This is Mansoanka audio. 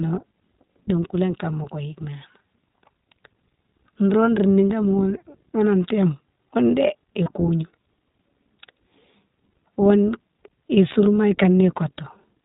di koulan kama wo yike nani, nro ro nigoma wounne ghounnan tempo ghounne, ghounne dé ikognou, ghounne isourma ikané kotou,